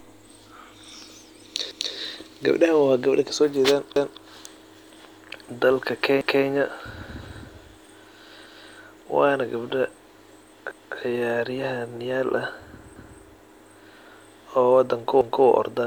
Gabdahan wa gabdo kasojedan wadanka kenya wana gabdo ciyaryahan ah oo wadanka uu ordo.